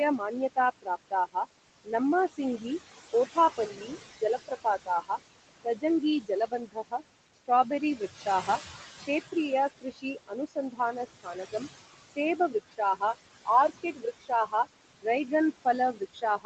मान्यताप्राप्ताः लम्मासिङ्गी, कोठापल्ली जलप्रपाताः, तजङ्गी जलबन्धः, स्ट्रॉबेरी वृक्षाः, क्षेत्रीय कृषि अनुसन्धान स्थानकं, सेब वृक्षाः, आर्किड् वृक्षाः, ड्रैगन फल वृक्षाः,